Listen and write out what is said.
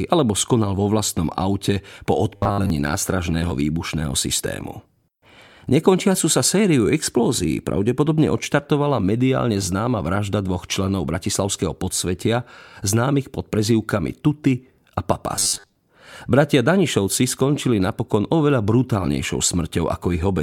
alebo skonal vo vlastnom aute po odpálení nástražného výbušného systému. Nekončiacu sa sériu explózií pravdepodobne odštartovala mediálne známa vražda dvoch členov bratislavského podsvetia, známych pod prezývkami Tuty a Papas. Bratia Danišovci skončili napokon oveľa brutálnejšou smrťou ako ich obete